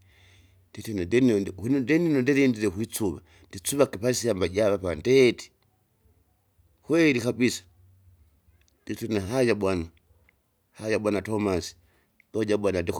nditene ndinendi kunindinino ndilindile kuisuva, ndisuvake pasyamba javapa ndeti, kweli kabisa, jitune haya bwana, haya bwana Tomasi pojabwana